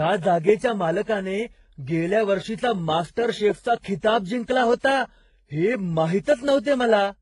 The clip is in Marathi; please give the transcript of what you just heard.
या जागेच्या मालकाने गेल्या वर्षीचा मास्टरशेफचा खिताब जिंकला होता हे माहीतच नव्हते मला!